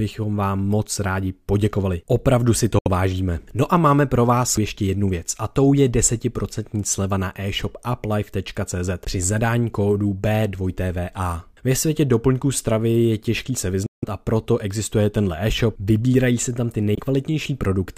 bychom vám moc rádi poděkovali. Opravdu si toho vážíme. No a máme pro vás ještě jednu věc a tou je 10% sleva na e-shop uplife.cz při zadání kódu B2TVA. Ve světě doplňků stravy je těžký se vyznat a proto existuje tenhle e-shop. Vybírají se tam ty nejkvalitnější produkty,